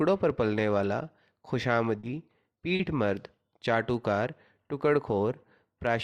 टुकड़ों पर पलने वाला खुशामदी पीठ मर्द चाटुकार टुकड़खोर